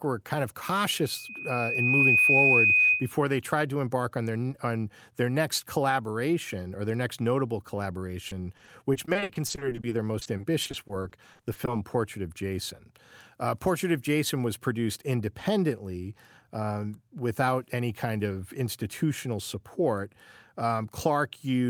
were kind of cautious uh, in moving forward before they tried to embark on their on their next collaboration or their next notable collaboration, which many considered to be their most ambitious work, the film Portrait of Jason. Uh, Portrait of Jason was produced independently um, without any kind of institutional support um, Clarke